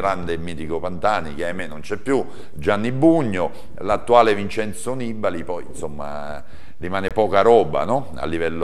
grande e mitico Pantani, che ahimè non c'è più, Gianni Bugno, l'attuale Vincenzo Nibali, poi insomma rimane poca roba no? a, livello,